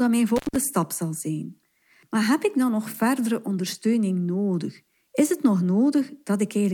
mijn volgende stap zal zijn. Maar heb ik dan nog verdere ondersteuning nodig? Is het nog nodig dat ik eigenlijk